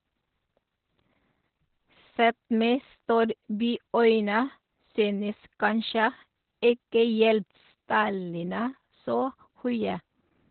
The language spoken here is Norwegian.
Sett med storbyøyne synes kanskje ikke gjeldstallene så høye.